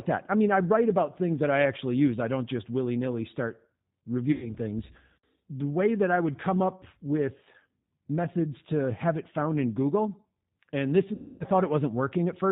that i mean i write about things that i actually use i don't just willy-nilly start reviewing things the way that i would come up with methods to have it found in google and this thought it wasn't working at first.